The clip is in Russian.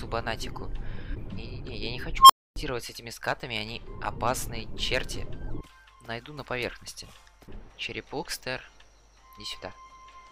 субанатику? Не-не-не, я не хочу контактировать с этими скатами, они опасные черти. Найду на поверхности. Черепокстер, иди сюда.